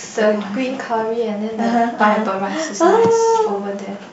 the green curry and then the pineapple rice is nice over there